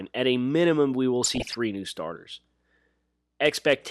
At a minimum, we will see three new starters. Expectations